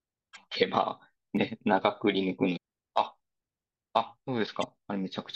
あ、手間、ね、長くり抜くのあ、あ、そうですか。あれめちゃくち